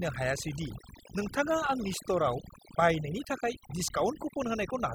हायासै दि नोंथाङा आंनि स्ट'राव बायनायनि थाखाय डिस्काउन्ट कुपन होनायखौ